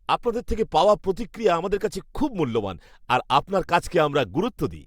আপনাদের থেকে পাওয়া প্রতিক্রিয়া আমাদের কাছে খুব মূল্যবান আর আপনার কাজকে আমরা গুরুত্ব দিই।